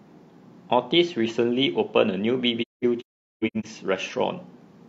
Ottis recently opened a new B B Q Chicken Wings restaurant